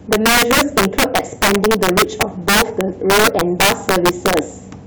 the measures include expanding the reach of both the rail and bus services